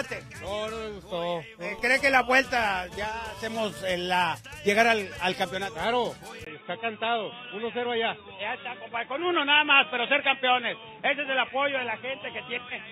No, no le gustó. Eh, ¿Cree que la vuelta ya hacemos eh, la llegar al, campeonato? Claro, está cantado. 1-0 allá. Ya está, compadre. Con uno nada más, pero ser campeones. Ese es el apoyo de la gente que tiene